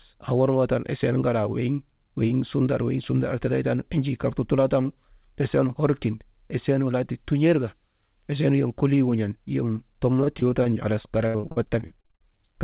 aaworŋoo taanu esee nu ŋalaa, weyiŋ, weyiŋ sundar, weyiŋ sundar andri tatay taanu, hor kin esee nu lahadi tun̰erka, esee nu yom kolii wun̰an yom tomoo tiyoo tanu halas karan wattami,